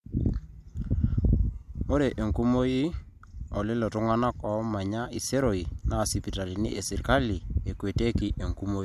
ore enkumoi oolelo tung'anak oomanya iseroi naa sipitalini esirkali ekuetiki enkumoi